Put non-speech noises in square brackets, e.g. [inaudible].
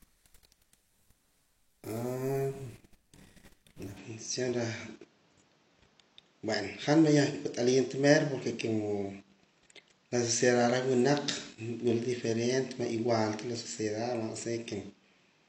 [hesitation] la función reh bueno han yah man wat'aliim ta mero porque kin la necesidad reh winaq wula diferente man igual ta la sociedad osea que